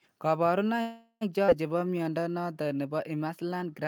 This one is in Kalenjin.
Kabarunaik choton chebo mnyondo noton nebo Imerslund